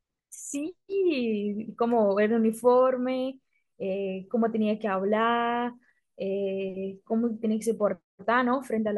Sí, cómo era el uniforme, eh, cómo tenía que hablar, eh, cómo tenía que se portar, ¿no? Frente a